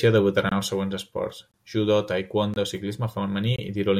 debutaren els següents esports: judo, taekwondo, ciclisme femení i tir